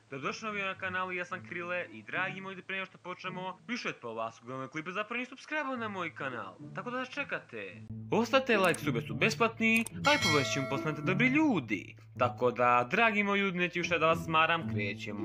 Dobrodošli novi na kanalu, ja sam Krile i dragi moji, prije što počnemo, pišete po vas glavnoj klipe, zapravo nisu subscribe na moj kanal. Tako da nas čekate, ostavite like, sube su besplatni, a i povešću postanete dobri ljudi. Tako da, dragi moji, ljudi, neću više da vas smaram, krećemo